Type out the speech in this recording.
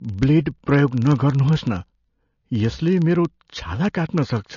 Blade प्रयोग नगर्नुहोस् न। यसले मेरो छाला काट्न सक्छ।